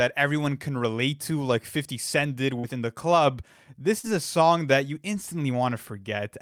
that everyone can relate to, like 50 Cent did within the club, this is a song that you instantly want to forget.